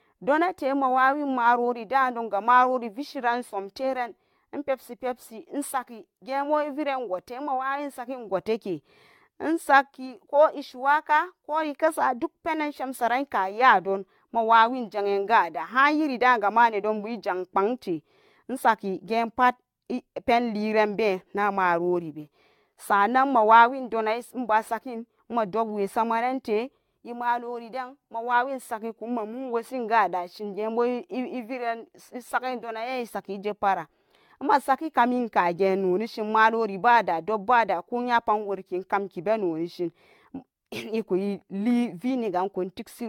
donate mawawin marorida donga marori vishiran in sumterein, pepsi pepsi insaki gyabo iviran gote mawawin sakin goteke insaki ko ishuwaka ko ikesa duk penan shamsaran ka yadon mawawin ja'en gada hayirida gama nedon bu ijan kpangte isaki gepat penliranbe namaroribe, sa'anan mawowin donan basakin madobwe samamante imaloridan mawawin sagakun ma mum wosin gadasin gebo ibirén donan isakije paran masaki kamin kage nonishin marori bada dobbada ko nyapat iwurki kamki bomonisin, ekuli viniga ikun tigsira